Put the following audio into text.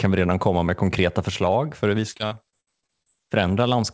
kan vi redan komma med konkreta förslag för hur vi ska förändra landskapet?